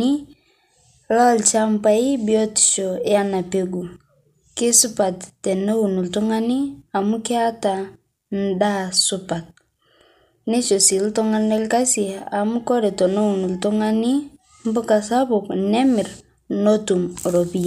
lolshampai biotishoo yana peguu keisupat teneun ltung'ani amu keataa ndaa supat neishoo sii ltung'ana lkazii amu kore teneun ltung'ani mpukaa sapuk nemir notum ropiyani.